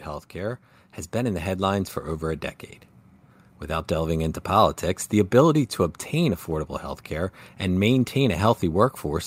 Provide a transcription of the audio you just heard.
healthcare has been in the headlines for over a decade. Without delving into politics, the ability to obtain affordable healthcare and maintain a healthy workforce